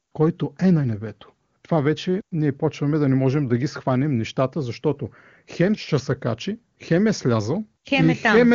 Който е на небето. Това вече ние почваме да не можем да ги схванем нещата, защото хем ще се качи, хем е слязал, хем е и там. хем